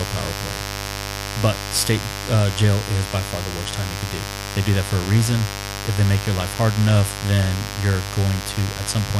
power player but state uh, jail is by far the worst time you could do they do that for a reason if they make your life hard enough then you're going to at some point